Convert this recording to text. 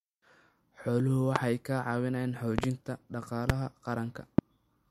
Xooluhu waxay ka caawiyaan xoojinta dhaqaalaha qaranka.